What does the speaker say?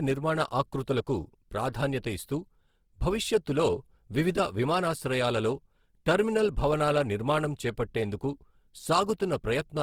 నిర్మాణ ఆకృతులకు ప్రాధాన్యత ఇస్తూ భవిష్యత్తులో వివిధ విమానాశ్రయాలలో టెర్మినల్ భవనాల నిర్మాణం చేపట్టేందుకు సాగుతున్న ప్రయత్నాలకు